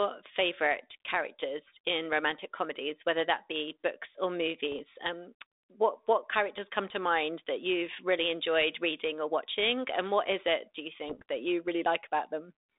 favorite characters in romantic comedies, whether that be books or movies? Um, what what characters come to mind that you've really enjoyed reading or watching and what is it do you think that you really like about them